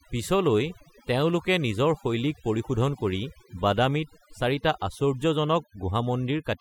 পিছলৈ তেওঁলোকে নিজৰ শৈলীক পৰিশোধন কৰি বাদামীত চাৰিটা আশ্চৰ্য্যজনক গুহা মন্দিৰ